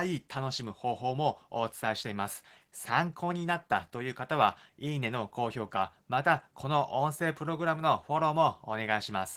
倍楽しむ方法もお伝えしています参考になったという方は、いいねの高評価、またこの音声プログラムのフォローもお願いします。